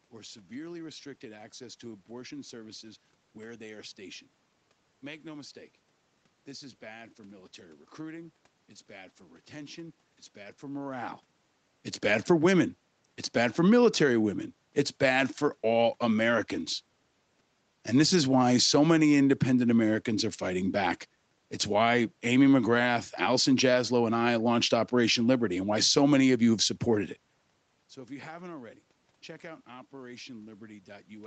or severely restricted access to abortion services where they are stationed. Make no mistake, this is bad for military recruiting, it's bad for retention, it's bad for morale, it's bad for women, it's bad for military women, it's bad for all Americans. And this is why so many independent Americans are fighting back. It's why Amy McGrath, Allison Jaslow, and I launched Operation Liberty and why so many of you have supported it. So if you haven't already, check out operationliberty.us,